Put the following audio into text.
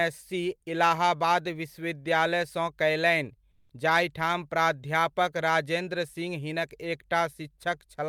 MSc Allahabad विश्वविद्यालयसँ कयलनि जाहिठाम प्राध्यापक राजेन्द्र सिंह हिनक एकटा शिक्षक